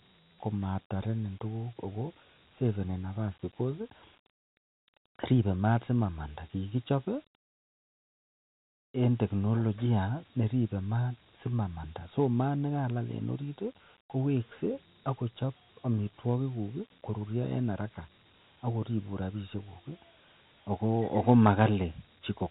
komatarenin tukuk ak ko seveni nabas because ribee maat simanamda kikichob en tekinolojia neribe maat simanamda, so maat nekalal en oriit kowekse ak kochob amitwokikuk koruryo en araka ak koribun rabishekuk ak ko makali jiko